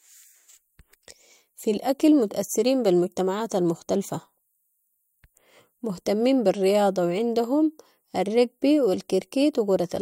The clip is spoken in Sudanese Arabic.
في ال اكل مت اثرين بالمجتمعات المختلفة. مهتمين بالرياضة و عندهم الركبي و الكريكيت و كرة